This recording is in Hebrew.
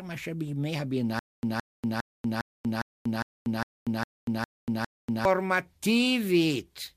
מאשר בימי הביניים, אינפורמטיבית.